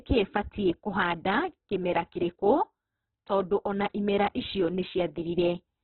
nĩkĩ batiĩ kũhanda kĩmera kĩrĩkũ tondũ ona imera icio nĩ ciathirire.